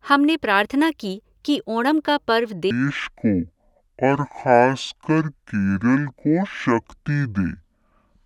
हमने प्रार्थना की कि ओणम का पर्व देश को और खासकर केरल को शक्ति दे